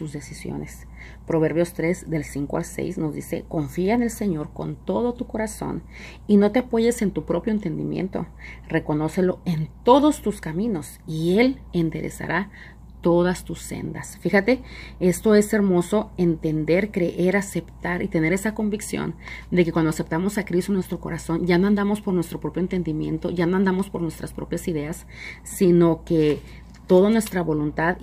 sus decisiones. Proverbios 3 del 5 al 6 nos dice, confía en el Señor con todo tu corazón y no te apoyes en tu propio entendimiento. Reconócelo en todos tus caminos y Él enderezará todas tus sendas. Fíjate, esto es hermoso entender, creer, aceptar y tener esa convicción de que cuando aceptamos a Cristo en nuestro corazón, ya no andamos por nuestro propio entendimiento, ya no andamos por nuestras propias ideas, sino que toda nuestra voluntad